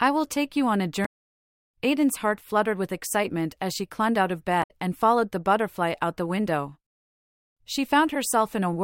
I will take you on a journey Ayden's heart fluttered with excitement as she climbed out of bed and followed the butterfly out the window. She found herself in a